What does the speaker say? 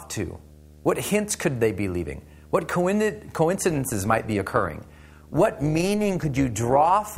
to? What hints could they be leaving? What coincidences might be occurring? What meaning could you draw